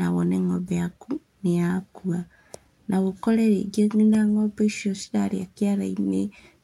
na wone ng'ombe yaku nĩyakua, na ũkorĩ rĩngĩ ng'ombe icio ciarĩa kĩara-inĩ